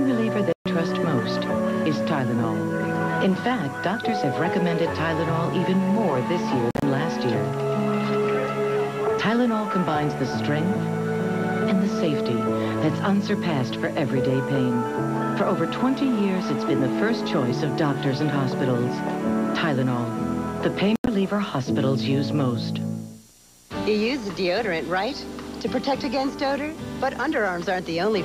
reliever they trust most is Tylenol. In fact, doctors have recommended Tylenol even more this year than last year. Tylenol combines the strength and the safety that's unsurpassed for everyday pain. For over 20 years, it's been the first choice of doctors and hospitals. Tylenol, the pain reliever hospitals use most. You use the deodorant, right? To protect against odor? But underarms aren't the only